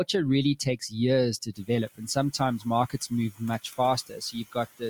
culture really takes years to develop, and sometimes markets move much faster. So you've got